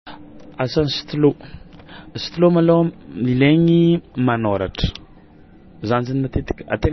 Asan'ny stylo, stylo malôha ilaigny manôratra, zany zany matetiky tegna